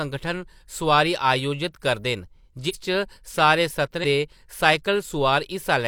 संगठत सुआरी आयोजत करदे न च सारे स्तरें दे साइकल सुआर हिस्सा